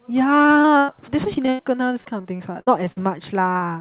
yeah that's why she never kena this kind of things what not as much lah